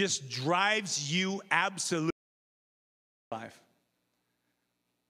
just drives you absolutely life.